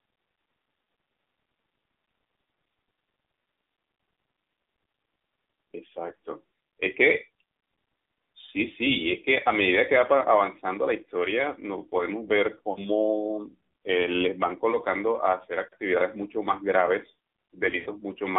exacto. Es que Sí, sí, y es que a medida que va pa- avanzando la historia, nos podemos ver cómo eh, les van colocando a hacer actividades mucho más graves, delitos mucho